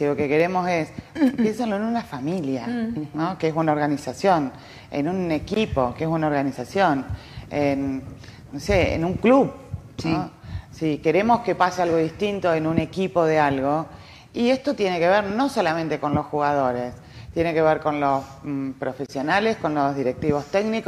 lo que queremos es, piénsalo en una familia, ¿no? que es una organización, en un equipo, que es una organización, en, no sé, en un club. Si queremos que pase algo distinto en un equipo de algo, y esto tiene que ver no solamente con los jugadores, tiene que ver con los mm, profesionales, con los directivos técnicos,